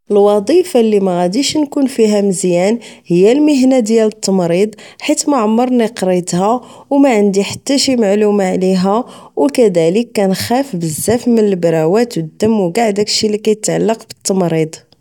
الوظيفة لي مغاديش نكون فيها مزيان هي المهنة ديال التمريض حيت معمرني قريتها أو ماعندي حتى شي معلومة عليها أو كذلك كنخاف بزاف من البروات أو الدم أو ݣاع داكشي لي كيتعلق بالتمريض